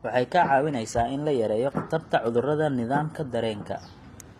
Waxay kaa caawinaysaa in la yareeyo khatarta cudurrada nidaamka dareenka.